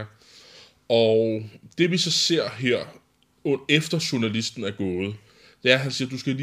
Og det vi så ser her, efter journalisten er gået, det er, at han siger, du skal